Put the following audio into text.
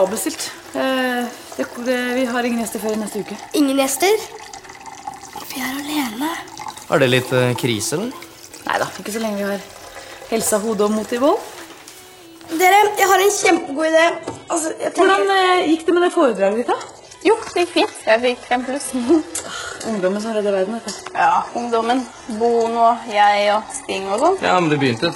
avbestilt. Eh, det, det, vi har ingen gjester før i neste uke. Ingen gjester? Vi er alene. Er det litt eh, krise, eller? Nei da. Ikke så lenge vi har helsa, hodet og mot i vold. Dere, jeg har en kjempegod idé. Altså, tenker... Hvordan eh, gikk det med det foredraget ditt, da? Jo, det gikk fint. Jeg fikk fem pluss. Ah, ungdommen som redder verden, dette. Ja, ungdommen. Bono, jeg og Sting og sånn. Ja, men det begynte et